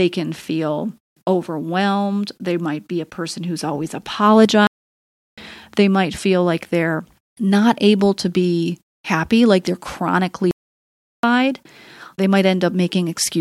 they can feel overwhelmed, they might be a person who's always apologizing, they might feel like they're not able to be happy, like they're chronically dissatisfied. They might end up making excuses